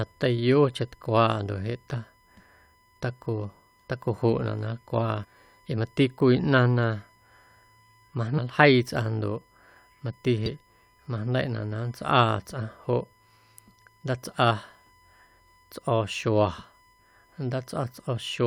teiyocheⁿ tcwaaꞌ ndoꞌ ta taco tacojunaꞌ na nlcwaaꞌa ee mati cwii ꞌnaⁿ na majndeiꞌnaꞌ nljeii tsꞌaⁿ ndoꞌ mati jeꞌ majndeiꞌnaꞌ na nntsꞌaa tsꞌaⁿ joꞌ ndaatsꞌa tsꞌo̱o̱xua, ndaatsꞌa tsꞌo̱o̱xua